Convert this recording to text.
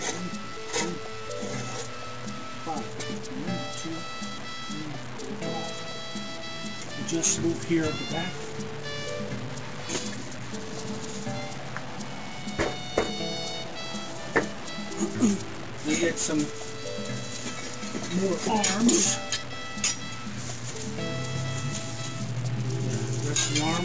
just move here at the back. we get some more arms. Yeah, the rest the arms,